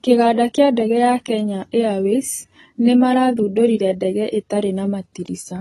kĩganda kĩa ndege ya Kenya Airways nĩ marathũndorĩre ndege ĩtarĩ na matĩrisha